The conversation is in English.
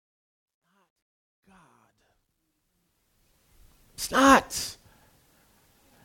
It's not God. It's not.